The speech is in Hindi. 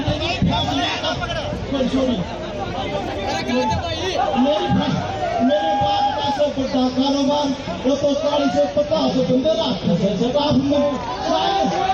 जाने मेरे पास पैसों पर कारोबार वो तो चालीस से पचास बंदे रखे मेरे